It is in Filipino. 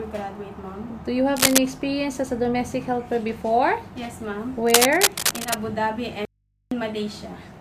graduate, ma'am. Do you have any experience as a domestic helper before? Yes, ma'am. Where? In Abu Dhabi and Malaysia.